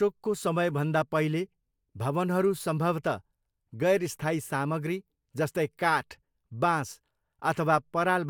अशोकको समयभन्दा पहिले, भवनहरू सम्भवतः गैर स्थायी सामग्री, जस्तै काठ, बाँस अथवा परालबाट